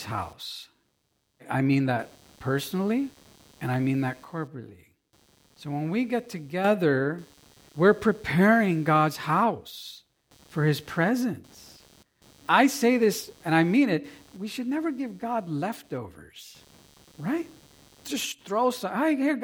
house. I mean that personally, and I mean that corporately. So when we get together, we're preparing God's house for his presence. I say this and I mean it. We should never give God leftovers, right? Just throw some. I hear